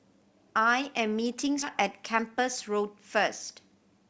I am meeting at Kempas Road first